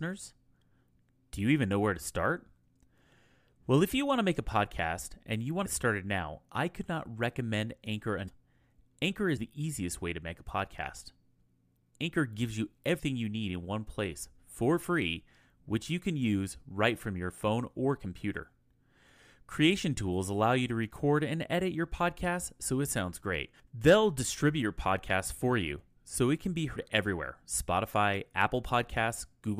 listeners? Do you even know where to start? Well, if you want to make a podcast and you want started now, I could not recommend Anchor enough. Anchor is the easiest way to make a podcast. Anchor gives you everything you need in one place for free, which you can use right from your phone or computer. Creation tools allow you to record and edit your podcast so it sounds great. They'll distribute your podcast for you so it can be heard everywhere Spotify, Apple Podcasts, Google